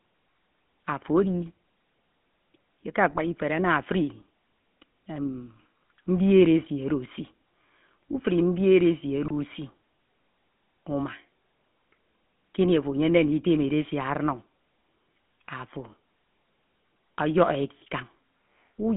afo edi ke akpa ifed ana efuri n mbii edesi oro esi, ufuri mbii edesi oro usi uma kini afo efemde nditem edesi aran o, afo ọyọke ke ikañ